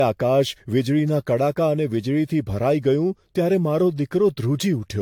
આકાશ વીજળીના કડાકા અને વીજળીથી ભરાઈ ગયું ત્યારે મારો દીકરો ધ્રુજી ઉઠ્યો.